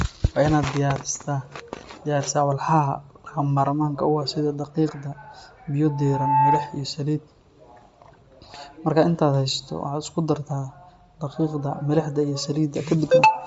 waa inaad diyaarisaa walxaha lagama maarmaanka u ah sida daqiiqda, biyo diiran, milix iyo saliid. Marka aad intaas haysato, waxaad isku dartaa daqiiqda, milixda iyo saliidda kadibna